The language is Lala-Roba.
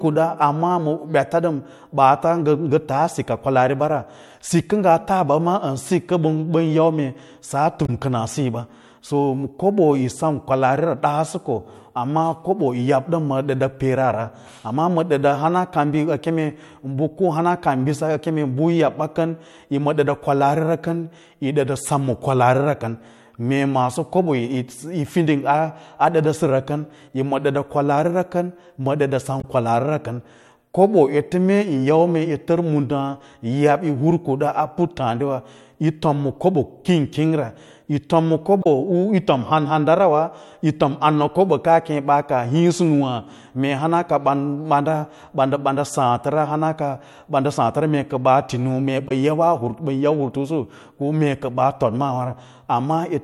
kuda amma ma bets ɗan ɓaata ngə taa sika kwalaaribə ra sik kə ngaa tas ɓa ma ɓən yau mee saa tum kəna taa ɓa ma ɓən yau mee saa tum kəna a siiba, siyo kobo yi sem kwalaarira a səkoo amma kobo yi yab ɗəma ɗəda preerara amma ma ɗəda hana kanbi ka kene hana ka ndə bisa bu yab ɓa kam yi ma ɗəɗa kwalaarira kən, mee maaso kobo yo bə fidingga a ɗəɗa səra kən ɗəda kwalaarira kən kobo mee ete yin yau mee yi tər mudaã yi yab yi hur kuda a puttǎǎdiwa yo tom kobo king king ra yi tom ma kobo u yi tom han handarawa yi tom an ma kobaa u ɓaa kasa niĩsə nūwǎ mee hana kan bada ɓandəsaãtəra hana ka ɓandə saã fəta kə ɓaa ti nuu mee ɓən yan hurto ꞌusu mee ɓaa foɗ maawara, amma ete